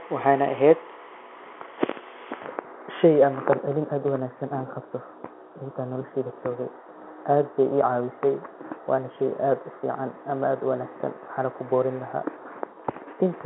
waxeey na eheed sheey aad uwanagsan aan qabto, intaan nolosheyda jooge aad ayeey ii caawise, waana sheey aad ufican ama aad uwanagsan, waxaana kuboorin lahaa inta